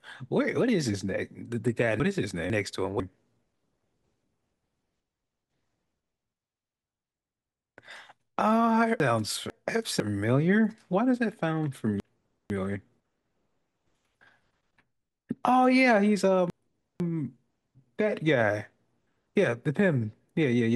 where what is his name? The, the guy next to him. What is his name? Uh that sounds familiar. Why does that sound familiar? Oh yeah, he's um that guy. Yeah, the him. Yeah, yeah, yeah.